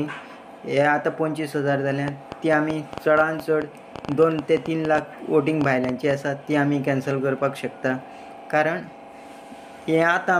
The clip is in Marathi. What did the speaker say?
हे आतां पंचवीस हजार जाल्यात ती आमी चडान चड दोन ते तीन लाख वोटींग भायल्यांची आसा ती आमी कॅन्सल करपाक शकता कारण हे आतां